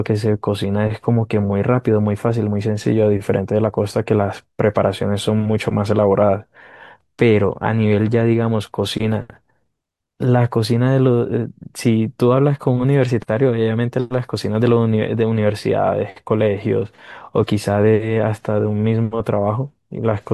que se cocina es como que muy rápido, muy fácil, muy sencillo, diferente de la costa que las preparaciones son mucho más elaboradas. Pero a nivel ya digamos cocina, la cocina de los, eh, si tú hablas con un universitario, obviamente las cocinas de los uni- de universidades, colegios o quizá de hasta de un mismo trabajo, y las